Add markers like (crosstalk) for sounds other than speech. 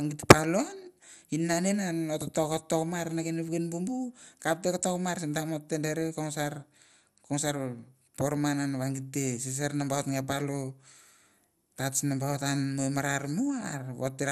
git (noise) palo an inanenan atongotom mar niki pukin me bu kapte tongmar simtaim tite dere kong shar kong shar proman gite shersher nambaut ngen palo touch nambaut an mu mara mu ote